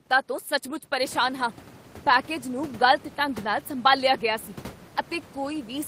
ਤੋਂ ਸੱਚਮੁੱਚ ਪਰੇਸ਼ਾਨ ਹਾਂ। ਪੈਕੇਜ ਨੂੰ ਗ਼ਲਤ ਢੰਗ ਨਾਲ ਸੰਭਾਲਿਆ ਗਿਆ ਸੀ, ਅਤੇ ਕੋਈ ਵੀ